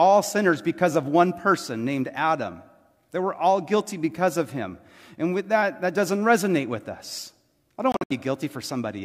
all sinners because of one person named Adam, that we're all guilty because of him. And with that, that doesn't resonate with us. I don't want to be guilty for somebody